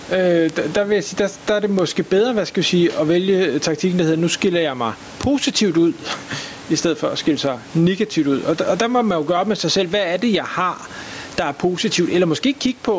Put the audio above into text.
Øh, der, der, vil jeg sige, der, der er det måske bedre, hvad skal jeg sige, at vælge taktikken, der hedder, nu skiller jeg mig positivt ud, i stedet for at skille sig negativt ud. Og der, og der må man jo gøre med sig selv, hvad er det, jeg har, der er positivt? Eller måske kigge på